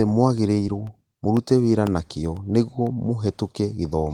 mwagĩrĩirwo mũrute wĩra na kĩĩo nĩguo mũhetũke gĩthomo